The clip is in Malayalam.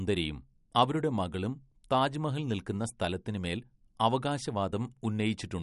സുന്ദരിയും അവരുടെ മകളും താജ്മഹൽ നിൽക്കുന്ന സ്ഥലത്തിനുമേൽ അവകാശവാദം ഉന്നയിച്ചിട്ടുണ്ട്.